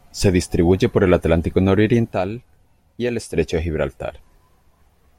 Se distribuye por el Atlántico nororiental y el estrecho de Gibraltar.